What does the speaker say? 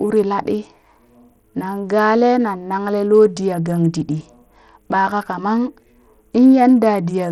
uri laɗi nan gale nan nanlee loo diya gang diɗi ɓaaka kamar inyan dadiya